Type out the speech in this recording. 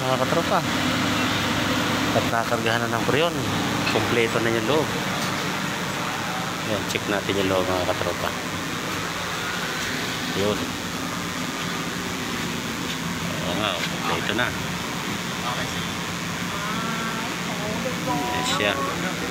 mga katropa. At nakargahan na ng preyon. Kompleto na yung loob. Ayan, check natin yung loob mga katropa. Yun. Oo nga, kompleto na. Okay, sige. Yes, yeah.